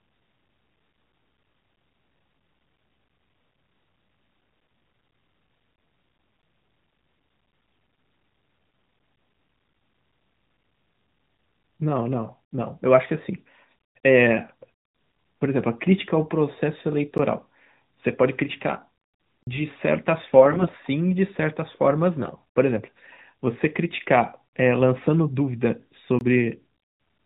Não, não, não. Eu acho que assim, é, por exemplo, a crítica ao processo eleitoral. Você pode criticar de certas formas, sim, de certas formas, não. Por exemplo, você criticar, é, lançando dúvida sobre